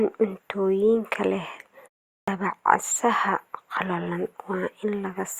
cuntooyinka leh dabacasaha qalalan waa in laga